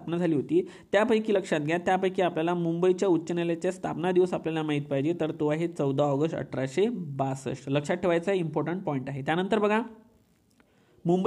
झाली होती त्यापैकी लक्षात घ्या त्यापैकी आपल्याला मुंबईच्या उच्च न्यायालयाच्या स्थापना दिवस आपल्याला माहीत पाहिजे तर तो आहे चौदा ऑगस्ट अठराशे बासष्ट लक्षात ठेवायचा इम्पॉर्टंट पॉईंट आहे त्यानंतर बघा मुंबई